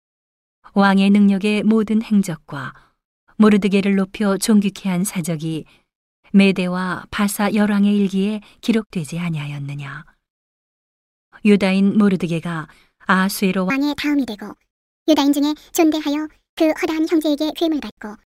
왕의 능력의 모든 행적과 모르드게를 높여 존귀케 한 사적이 메대와 바사 열왕의 일기에 기록되지 아니하였느냐. 유다인 모르드게가 아수에로 왕의 다음이 되고 유다인 중에 존대하여 그 허다한 형제에게 괴물 받고